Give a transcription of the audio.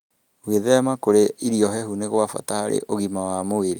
Gwĩthema kũrĩa irio hehu nĩ kwa bata harĩ ũgima wa mwĩrĩ.